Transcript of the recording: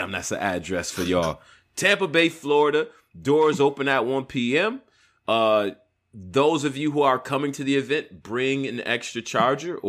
that's the address for y'all. Tampa Bay, Florida. Doors open at 1 p.m. Uh, those of you who are coming to the event, bring an extra charger